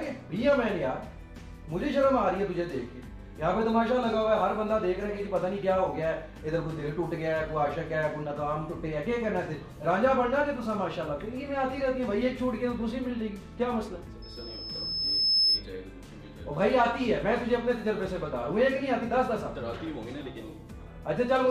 कि भैया मैं यार मुझे शर्म आ रही है तुझे देख के यहाँ पे तमाशा तो लगा हुआ है हर बंदा देख रहा है कि पता नहीं क्या हो गया है इधर कोई दिल टूट गया है कोई आशक है कोई नदाम टूटे है क्या करना थे रांझा बनना थे तुसा माशाल्लाह फिर मैं आती रहती हूँ भाई एक छूट गया तो दूसरी मिल जाएगी क्या मसला और भाई आती है मैं तुझे अपने तजर्बे से बता रहा हूँ एक नहीं आती दस दस आती होगी ना लेकिन अच्छा चल